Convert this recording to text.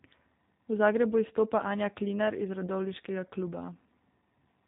V Zagrebu izstopa Anja Klinar iz radovljiškega kluba.